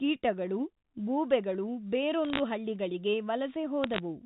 ಕೀಟಗಳು, ಗೂಬೆಗಳು ಬೇರೊಂದು ಹಳ್ಳಿಗಳಿಗೆ ವಲಸೆ ಹೋದವು.